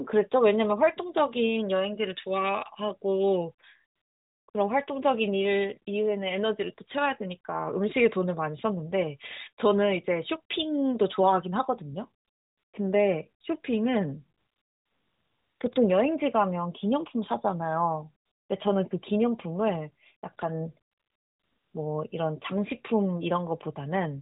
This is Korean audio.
그랬죠. 왜냐면 활동적인 여행지를 좋아하고, 그런 활동적인 일 이후에는 에너지를 또 채워야 되니까 음식에 돈을 많이 썼는데, 저는 이제 쇼핑도 좋아하긴 하거든요. 근데 쇼핑은 보통 여행지 가면 기념품 사잖아요. 근데 저는 그 기념품을 약간 뭐 이런 장식품 이런 거보다는